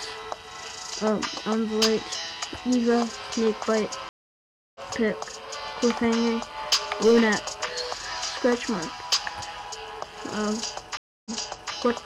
Force, um, Undulate, Eva, bite, Lockpick, Cliffhanger, Lunax, Scratch Mark, um, Quick